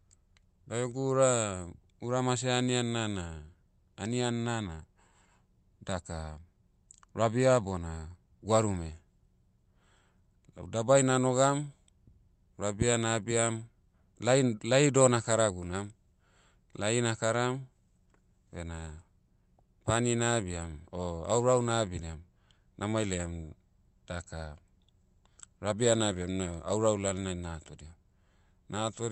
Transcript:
Lau egu ura, ura mase anian'na na- anian'na na, daka, rabia bona gwarume. Lau dabai na'nogam, rabia na'abiam, lain- lahi doh na'kara gunam. Lahi na'karam, bena, pani na'abiam o aurau na'abidiam, na'mailaiam, daka, rabia na'abiam na aurau lalonai na'hatodiam. Na'hatodiam,